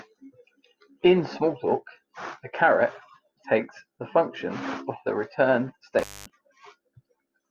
In Smalltalk, the caret takes the function of the return statement.